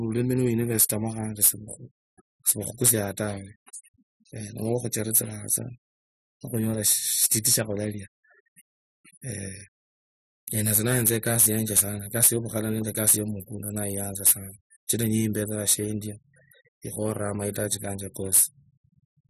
vulimi niwinivesta sivu khukusianga tawe niwo khuchentsa nikhunyola shititi shakhulenyanga esie ndayanza ekasi yunje sana sichiri niyo yikhoriranga shanenyanga yikhoriroaaa maitaji kanje kosi.